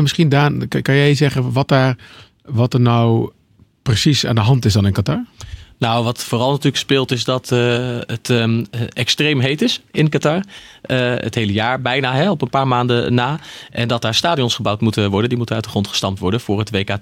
misschien, Daan, kan jij zeggen wat, daar, wat er nou precies aan de hand is dan in Qatar? Nou, wat vooral natuurlijk speelt is dat eh, het ehm, eh, extreem heet is in Qatar. Eh, het hele jaar bijna, hè, op een paar maanden na. En dat daar stadions gebouwd moeten worden. Die moeten uit de grond gestampt worden voor het WK